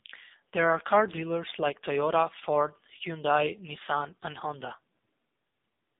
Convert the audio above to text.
There are car dealers like Toyota, Ford, Hyundai, Nissan, and Honda.